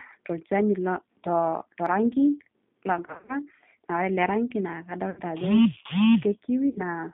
torangi loonkamuka le kiwi naa